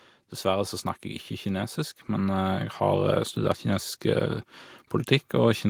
Dessverre så snakker jeg ikke kinesisk, men jeg har studert kinesisk politikk og